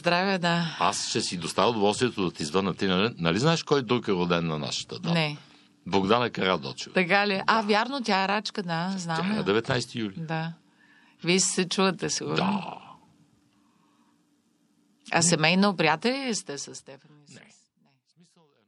здраве, да. Аз ще си доставя удоволствието да ти звънна Ти нали, нали знаеш кой друг е роден на нашата дата? Не. Богдана Карадочева. Така ли? Да. А, вярно, тя е рачка, да, знам. Тя е на 19 юли. Да. Вие се чувате, сигурно. Да. А семейно приятели сте с Стефани? Не. Не. В смисъл, едно